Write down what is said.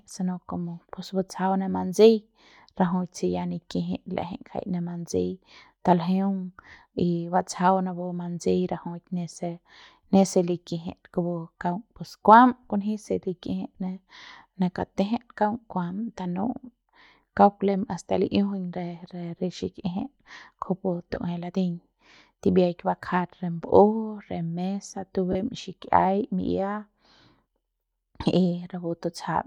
si no komo pus batsjau pu manseiñ rajuik se ya nikijit l'ejei ngja ne manseiñ taljeun y batsjau napu manseiñ rajuik ne se ne se likijit de kupu kauk pus kuam kunji se likijit ne ne katejet kaung kuam tanu'um kauk lem hasta li'ijuiñ re re xikjit kupu tu'ue lateiñ tibiaik bakjat re mbuju re mesa tubem xikiai mi'ia y rapu tutsjam